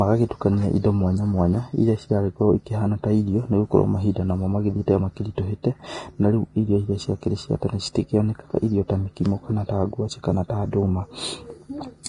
magagĩtukania indo mwanya mwanya iria ciragĩkorwo ikĩhana ta irio nĩ gũkorwo mahinda namo magĩthiĩte makĩritũhĩte, na rĩu irio iria ciakĩrĩ cia tene citikĩonekanaga irio ta mĩkimo, kana ta ngwaci kana ta ndũma.